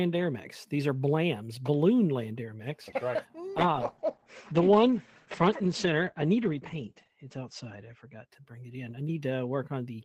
Air mix. These are BLAMs, Balloon Landermex. That's right. Uh, the one front and center, I need to repaint. It's outside. I forgot to bring it in. I need to work on the